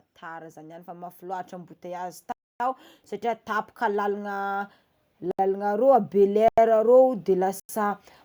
tara zah niany fa mafy loatra amboteazy tao satria tapaka lalagna lalagna arô a Bel'air arô de lasa mafy